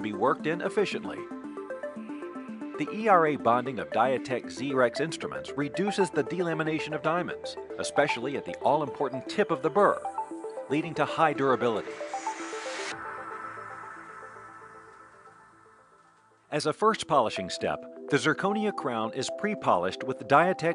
be worked in efficiently. The ERA bonding of Diatech Z-Rex instruments reduces the delamination of diamonds, especially at the all-important tip of the burr, leading to high durability. As a first polishing step, the zirconia crown is pre-polished with Diatech